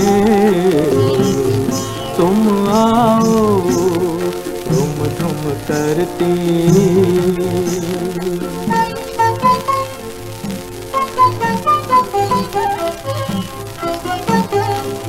लिए तुम आओ तुम झुम करती